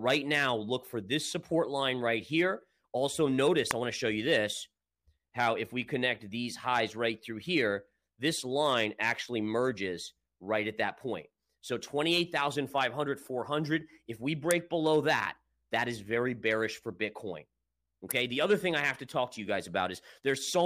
right now, look for this support line right here. Also, notice I want to show you this how if we connect these highs right through here, this line actually merges right at that point. So 28,500, 400. If we break below that, that is very bearish for Bitcoin. Okay. The other thing I have to talk to you guys about is there's so